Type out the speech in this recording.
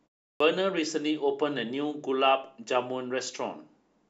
Verner recently opened a new Gulab Jamun Restaurant